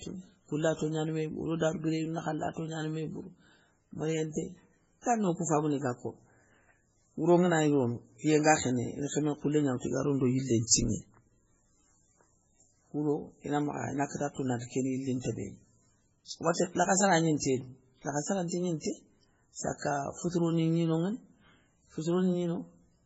latoméya, koun lato gnani mé bourou odo darou biréyou nakha lato gnani mé bourou, méréyé ntéy, gani okou fabani ga konŋo, wourongana gni rono kiyé nga khéné, ine khémé nkhoulé gna woutou iga rono do yilé tinŋé, wouro ina makha, ana kata tounou nanti kén yilin ntébé gna. Wathia lakha sara ya gnine tédou, lakhassara nti gnité, saka foutouro ni gni noŋani, foutouro ni gni no.